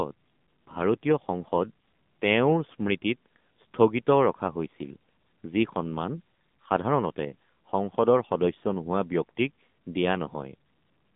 ভাৰতীয় সংসদ তেওঁৰ স্মৃতিত স্থগিত ৰখা হৈছিল, যি সন্মান সাধাৰণতে সংসদৰ সদস্য নহোৱা ব্যক্তিক দিয়া নহয়।